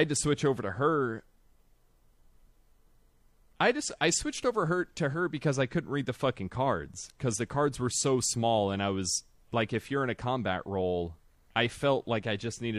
had to switch over to her I just I switched over her to her because I couldn't read the fucking cards because the cards were so small and I was like if you're in a combat role I felt like I just needed